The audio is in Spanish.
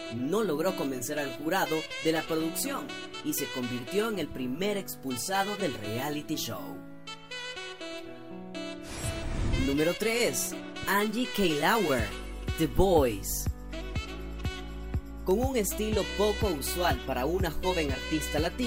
no logró convencer al jurado de la producción y se convirtió en el primer expulsado del reality show. Número 3. Angie K. Lauer, The Voice. Con un estilo poco usual para una joven artista latina,